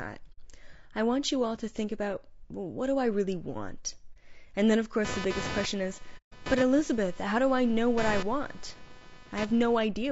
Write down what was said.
I want you all to think about well, what do I really want? And then of course the biggest question is, but Elizabeth, how do I know what I want? I have no idea